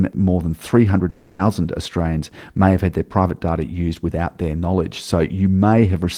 more than 300,000 Australians may have had their private data used without their knowledge. So you may have